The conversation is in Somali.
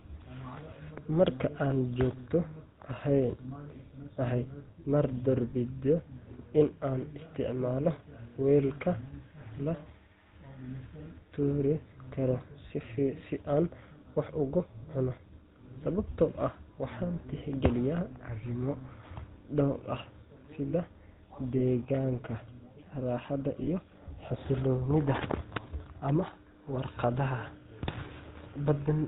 Marka aan joogto ahay, ma doorbido in aan isticmaalo weelka la tuuri karo si aan wax ugu cuno, sababtoo ah waxaan tixgeliyaa arrimo dhowr ah sida deegaanka, raaxada iyo xasiloonida. Weelka la tuuri karo sida balaastiigga ama warqadda